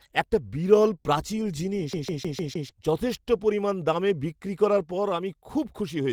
একটা বিরল প্রাচীন জিনিস যথেষ্ট পরিমাণ দামে বিক্রি করার পর আমি খুব খুশি